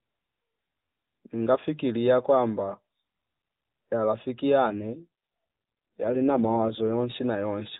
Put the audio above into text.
ngafikilia kwamba yalafiki yane, yali na mawazo yonsi na yonsi